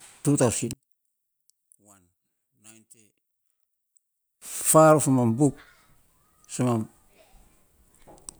tu tausen wan nainy te fauf amam buk sa mam